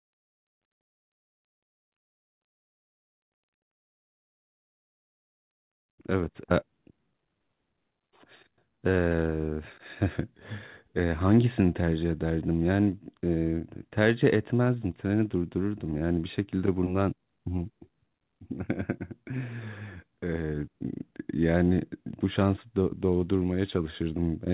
evet e, e, e, hangisini tercih ederdim? Yani e, tercih etmezdim, treni durdururdum. Yani bir şekilde bundan Ee, yani bu şansı do- doğdurmaya çalışırdım Ee,